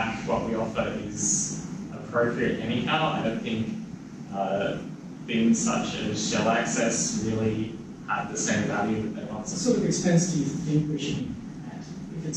back what we offer is appropriate anyhow. don't think uh, things such as shell access really have the same value that they once sort of expense do you think we should aiming at if it's